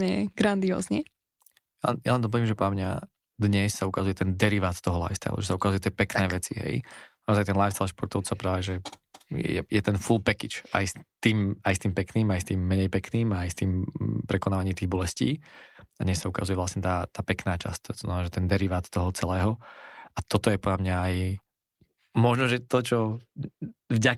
úplne grandiózne. Ja, ja len to poviem, že po mňa dnes sa ukazuje ten derivát toho lifestyle, že sa ukazuje tie pekné tak. veci, hej. Naozaj ten lifestyle športovca práve, že je, je ten full package. Aj s, tým, aj s tým pekným, aj s tým menej pekným, aj s tým mm, prekonávaním tých bolestí. A dnes sa ukazuje vlastne tá, tá pekná časť, to znamená, že ten derivát toho celého. A toto je podľa mňa aj možno, že to, čo vďaka